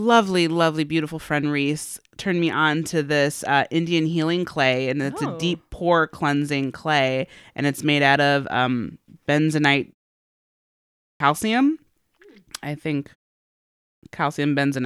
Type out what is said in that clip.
lovely, lovely, beautiful friend Reese turned me on to this uh, Indian healing clay, and it's oh. a deep pore cleansing clay, and it's made out of um, bentonite calcium. I think, calcium bentonite